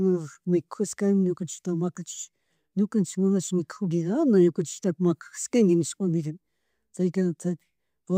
rurashpa mikujasha ñukanchik makachish ñunkanchig munashpamikujina degana ñukanchikta makajashkangui nishpa nijika chayti chayka